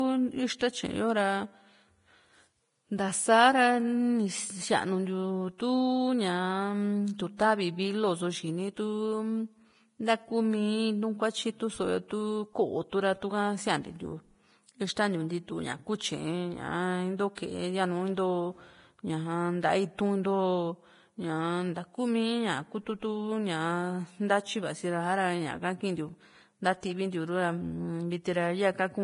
íxta tyue´e yo ra ntása ra ni síanuntiu tuu ñaa tutavi vílo só xini tuu ntakúu mi itu´n kuatyi itu´n só tu ko´ó tu ra tuka siantentiu íxtantiu ntitu ña kú tye´e ñaa into kee yanu ntó ñaa nyta´a itu´n ntó ñaa ntakuumi ña kututu ñaa ntatyi vasi ra sa´ra ñaka kintíu ntativi ntiuru ra viti ra yaa ka´kun